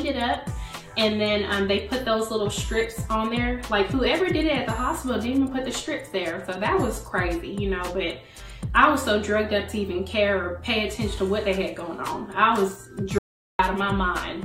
it up and then um, they put those little strips on there. Like whoever did it at the hospital didn't even put the strips there. So that was crazy, you know, but I was so drugged up to even care or pay attention to what they had going on. I was drugged out of my mind.